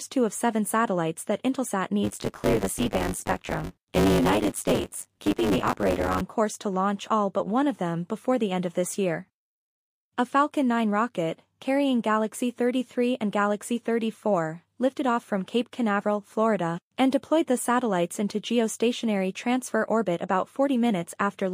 two of seven satellites that Intelsat needs to clear the C-band spectrum. In the United States, keeping the operator on course to launch all but one of them before the end of this year. A Falcon 9 rocket, carrying Galaxy 33 and Galaxy 34, lifted off from Cape Canaveral, Florida, and deployed the satellites into geostationary transfer orbit about 40 minutes after